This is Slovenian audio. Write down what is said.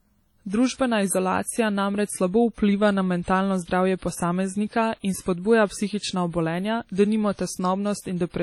Družbena izolacija namreč slabo vpliva na mentalno zdravje posameznika in spodbuja psihična obolenja, denimo tesnobnost in